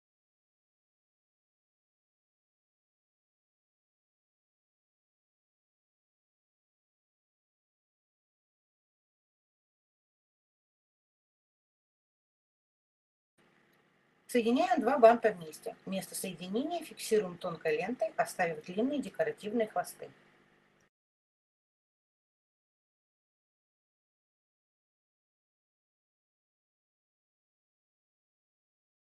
Соединяем два банта вместе. Место соединения фиксируем тонкой лентой, оставив длинные декоративные хвосты.